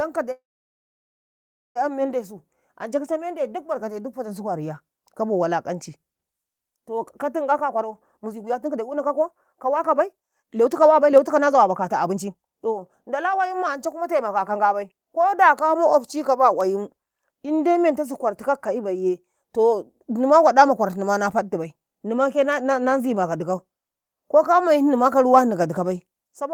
guyanka da 'yan mendesu anca kice mende duk barkate duk fatan suke a riya kabo walaqanci to katingaka a kwarau mizi guyatinki da eunakako kawa kabai lewu tikau wabai lewi tikau nazawa makata abinci to ndala qwayimma ance kuma tema kakangabai ko ka ma'obci kaba qwayim indementasi kwartika ka ka'ibayye to inni waɗa ma kwarhinima na faɗtubai nimanke na nannzima ka dikau ko ka mayahinnima ka ruwahini ka dikabai saboka